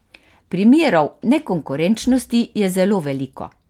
Primerov nekonkurenčnosti je zelo veliko.